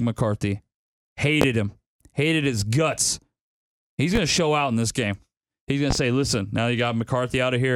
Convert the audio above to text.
McCarthy, hated him, hated his guts. He's going to show out in this game. He's going to say, listen, now you got McCarthy out of here.